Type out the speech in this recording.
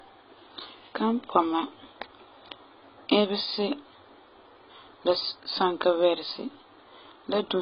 Kampɔma, ɛbesi la sankawɛresi la